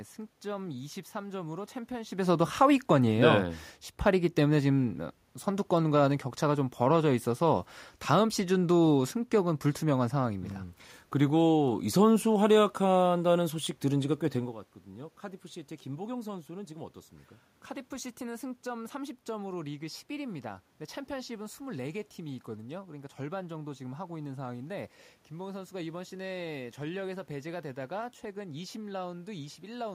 승점 23점으로 챔피언십에서도 하위권이에요. 네. 18이기 때문에 지금 선두권과는 격차가 좀 벌어져 있어서 다음 시즌도 승격은 불투명한 상황입니다. 음, 그리고 이 선수 활약한다는 소식 들은 지가 꽤 된 것 같거든요. 카디프 시티의 김보경 선수는 지금 어떻습니까? 카디프 시티는 승점 30점으로 리그 1 1위입니다 근데 챔피언십은 24개 팀이 있거든요. 그러니까 절반 정도 지금 하고 있는 상황인데 김보경 선수가 이번 시즌에 전력에서 배제가 되다가 최근 20라운드, 21라운드